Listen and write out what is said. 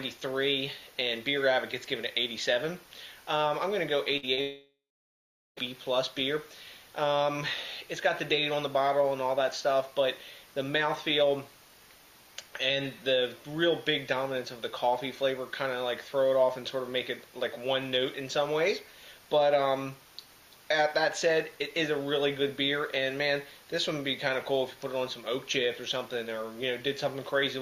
93, and Beer Rabbit gets given an 87. Um, I'm going to go 88 B plus beer. Um, it's got the date on the bottle and all that stuff, but the mouthfeel and the real big dominance of the coffee flavor kind of like throw it off and sort of make it like one note in some ways. But um, that said, it is a really good beer, and man, this one would be kind of cool if you put it on some oak chips or something, or you know, did something crazy